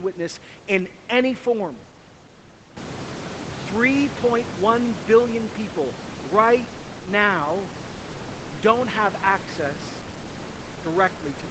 witness in any form. 3.1 billion people right now don't have access directly to